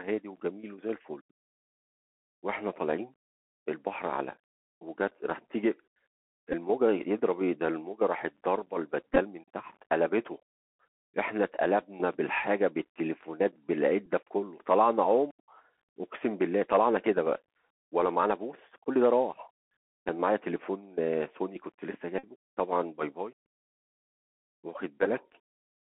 هادي وجميل وزي الفل واحنا طالعين البحر على وجت راح تيجي الموجه يضرب ايه ده الموجه راحت ضاربه البدال من تحت قلبته احنا اتقلبنا بالحاجه بالتليفونات بالعده بكله طلعنا عوم اقسم بالله طلعنا كده بقى ولا معانا بوس كل ده راح كان معايا تليفون آه، سوني كنت لسه جايبه طبعا باي باي واخد بالك